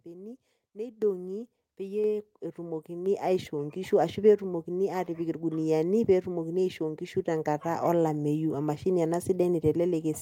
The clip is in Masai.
neidong'i peyie etumoki aisho nkishu ashu peitumokini atipik irguniani petumokini aisho nkishu tenkata olameyu. Emashini ena sidai naitelelek